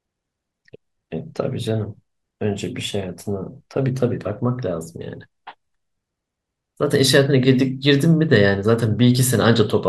E, tabii canım. Önce bir şey hayatına tabii tabii bakmak lazım yani. Zaten iş hayatına girdik, girdin mi de yani zaten bir iki sene anca